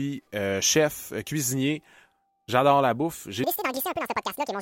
euh, chef, euh, cuisinier, j'adore la bouffe, j'ai décidé d'en glisser un peu dans ce podcast-là, qui est mon